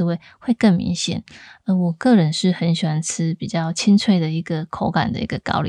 味会更明显。呃，我个人是很喜欢吃比较清脆的一个口感的一个高丽